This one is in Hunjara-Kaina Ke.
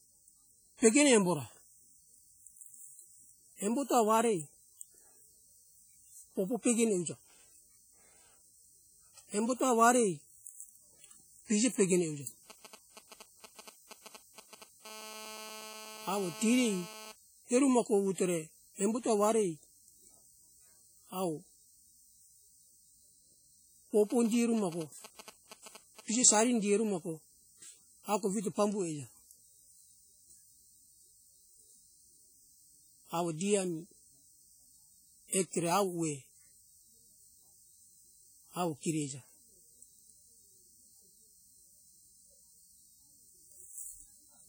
Pegene embo ra embo ta warai pobo pegene euja embota ta warai piji pegene euja awo tiri erumo kovutore embo ta warai awo popo indi rumago pije sari indi rumago ako vito pambu eija awo di ami actere awue awo kiri eija